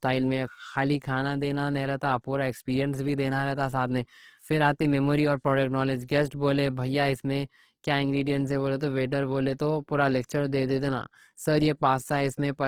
اسٹائل میں، خالی کھانا دینا نہیں رہتا، پورا ایکسپیرینس بھی دینا رہتا۔ ساتھنے پھر آتی میموری اور پراڈکٹ نالج۔ گیسٹ بولے، بھائیّا اس میں کیا انگریڈینٹس ہے؟ بولے تو ویٹر بولے تو پورا لیکچر دے دیتے نا۔ سر یہ پاسٹا ہے، اس میں